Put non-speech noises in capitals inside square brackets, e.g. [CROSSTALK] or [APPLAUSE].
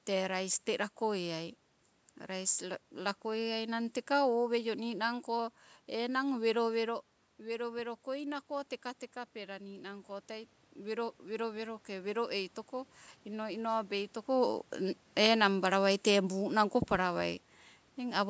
Tee rais te lakoweai, rais la lako eainang teka owei o ninangko enang welowelo, welowelo ke welowelo eitoko ino ino beitoko [HESITATION] enang balawai, tea buu nagapela wai. Eng awa